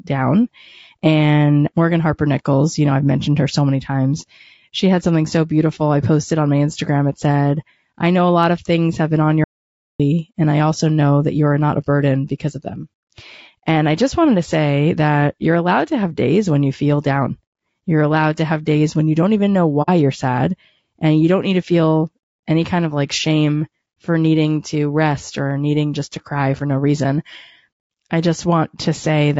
down and Morgan Harper Nichols, you know, I've mentioned her so many times. She had something so beautiful. I posted on my Instagram. It said, I know a lot of things have been on your lately, and I also know that you are not a burden because of them. And I just wanted to say that you're allowed to have days when you feel down. You're allowed to have days when you don't even know why you're sad, and you don't need to feel any kind of like shame for needing to rest or needing just to cry for no reason. I just want to say